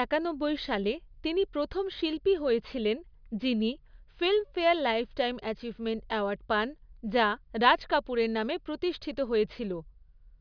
একানব্বই সালে, তিনি প্রথম শিল্পী হয়েছিলেন যিনি ফিল্মফেয়ার লাইফটাইম অ্যাচিভমেন্ট অ্যাওয়ার্ড পান, যা রাজ কাপুরের নামে প্রতিষ্ঠিত হয়েছিল।